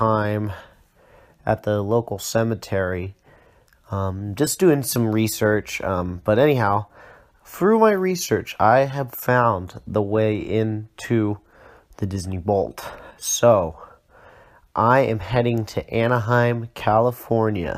time at the local cemetery, um, just doing some research. Um, but anyhow, through my research, I have found the way into the Disney Vault. So, I am heading to Anaheim, California,